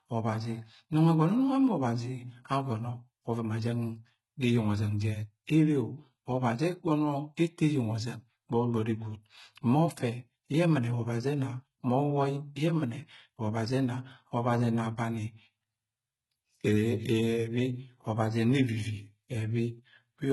ọbazi. Nongọ ẹgọnọ yẹ nọngọ ama ọbazi agọnọ, oven ma jeng ga eueng ozẹng jẹ ereo! Wa ọbazi ugọnọ uto eyeng ọzeng gbo, gbori swud, ma ọfe yẹ emine wa ọbazi ẹna. Ma ọwoi ye emine wa obazi ena. Ma ọbazi ena abani ebi, ọbazi ena evivi ebi.